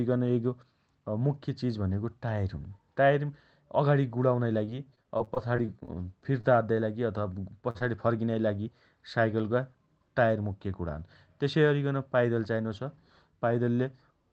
एइको मुख्य चिज भनेको टाइर हुन् । टाइर अगाडि गुडाउनाइ लागि अब पछाडि फिर्ता अद्दाइ लागि अथवा पछाडि फर्किनाइ लागि साइकलका टाइर मुख्य कुणा हुन् । तेसइ अरिकन पाइदल चाइनो छ । पाइदलले